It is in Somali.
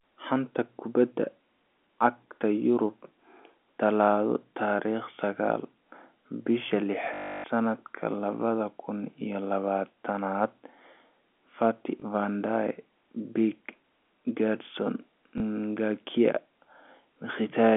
Xanta Kubadda Cagta Yurub Talaado tariq sagal, bisha lixaad, sanadka labada kun iyo labatanad: Fati, Van de Beek, Gerson, Ngakia, Mkhitaryan